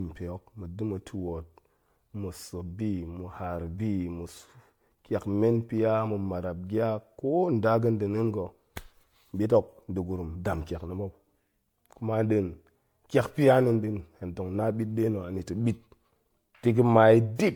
npe hok buk da̱ mu twoot, ma̱ sa̱ bi, ma̱ haar bi ma̱, ḵiak men pia, ma̱ ma̱rap gia, ko nda ga̱ nda̱ neen ga̱, nɓit hok, nda̱ gurum dam ƙiak na̱ ba, kuma nɗin ƙiak pia na̱ nɗin hen tong na ɓit nɗe na̱ anita̱ ɓit ta̱ ga̱ ma i dip